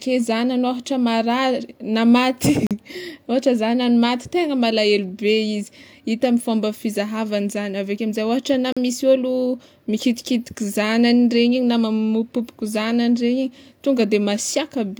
zanany ôhatra marary na maty ôhatra zanany maty tegna malaelo be izy hita amy fômba fizahavany zany, aveke amizay ôhatra na misy ôlo mikitikitiky zanany regny igny na mamopopopoko zanany regny igny tonga de masiàka be